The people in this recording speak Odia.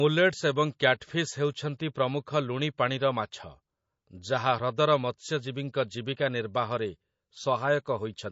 ମୁଲେଟ୍‌ସ ଏବଂ କ୍ୟାଟଫିସ୍ ହେଉଛନ୍ତି ପ୍ରମୁଖ ଲୁଣି ପାଣିର ମାଛ, ଯାହା ହ୍ରଦର ମତ୍ସ୍ୟଜୀବୀଙ୍କ ଜୀବିକା ନିର୍ବାହରେ ସହାୟକ ହୋଇଛନ୍ତି